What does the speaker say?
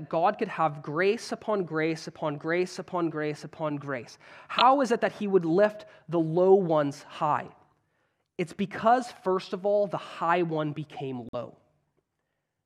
God could have grace upon grace upon grace upon grace upon grace? How is it that He would lift the low ones high? It's because, first of all, the high one became low.